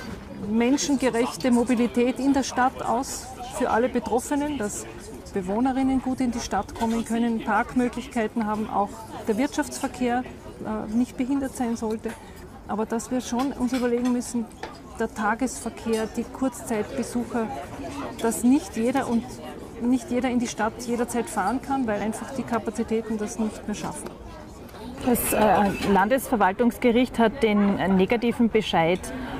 menschengerechte Mobilität in der Stadt aus für alle Betroffenen, dass Bewohnerinnen gut in die Stadt kommen können, Parkmöglichkeiten haben, auch der Wirtschaftsverkehr äh, nicht behindert sein sollte. Aber dass wir schon uns überlegen müssen, der Tagesverkehr, die Kurzzeitbesucher, dass nicht jeder und nicht jeder in die Stadt jederzeit fahren kann, weil einfach die Kapazitäten das nicht mehr schaffen. Das äh, Landesverwaltungsgericht hat den negativen Bescheid